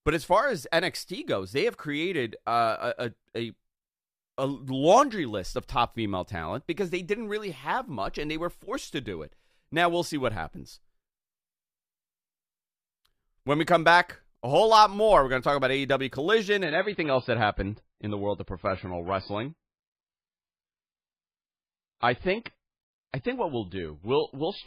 But as far as NXT goes, they have created uh, a, a, a a laundry list of top female talent because they didn't really have much and they were forced to do it. Now we'll see what happens. When we come back, a whole lot more. We're going to talk about AEW Collision and everything else that happened in the world of professional wrestling. I think I think what we'll do, we'll we'll start